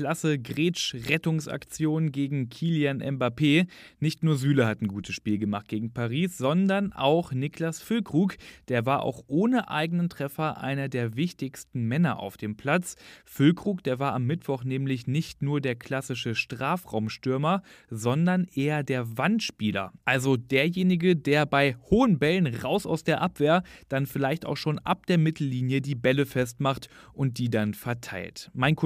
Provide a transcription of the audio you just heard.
Weltklasse-Gretsch-Rettungsaktion gegen Kilian Mbappé. Nicht nur Süle hat ein gutes Spiel gemacht gegen Paris, sondern auch Niklas Füllkrug. Der war auch ohne eigenen Treffer einer der wichtigsten Männer auf dem Platz. Füllkrug, der war am Mittwoch nämlich nicht nur der klassische Strafraumstürmer, sondern eher der Wandspieler. Also derjenige, der bei hohen Bällen raus aus der Abwehr dann vielleicht auch schon ab der Mittellinie die Bälle festmacht und die dann verteilt. Mein